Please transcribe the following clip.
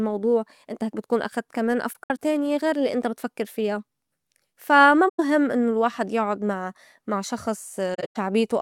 الموضوع، انت هيك بتكون أخدت كمان أفكار تانية غير الّي انت بتفكّر فيا. فا ما مُهم إنّو الواحد يعُد مع- مع شخص شعبيته